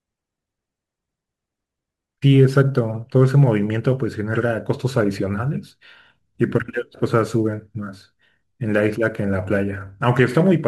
sí, exacto. Todo ese movimiento pues genera costos adicionales y por ende las cosas suben más en la isla que en la playa. Aunque está muy